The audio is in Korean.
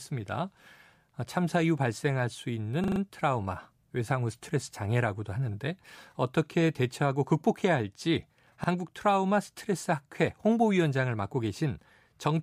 했습니다. 아, 참사 이후 발생할 수 있는 트라우마, 외상 후 스트레스 장애라고도 하는데 어떻게 대처하고 극복해야 할지 한국 트라우마 스트레스 학회 홍보위원장을 맡고 계신